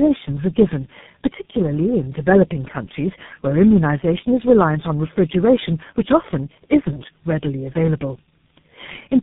vaccinations are given, particularly in developing countries where immunisation is reliant on refrigeration, which often isn't readily available. In